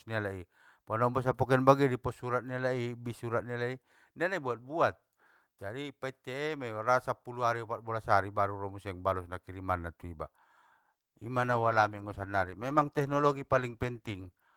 nalai i, manombo sapoken bagen dei i pos surat nalai i, bis surat nalai i, inda nai buat buat, jadi paitte ma iba ra sapulu ari opatbolas ari so ro muse balosna kirimanna tu iba. Ima nau alami anggo sannari memang tehnologi paling penting,